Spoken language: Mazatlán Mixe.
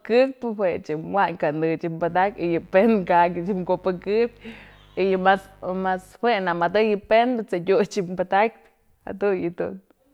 jotkëp'pë jue yë wayn kanë ëch ji'ib padakpyë y yë penpë ka'ak ji'ib kubëkëp y yë mas jue, nëmëdëyë penbë t'sëdyut ji'ib padakpyë jadun yë dun.